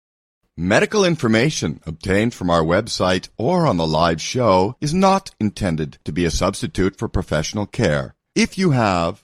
Medical information obtained from our website or on the live show is not intended to be a substitute for professional care. If you have,